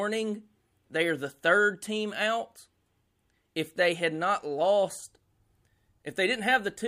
morning. They are the third team out. If they had not lost, if they didn't have the two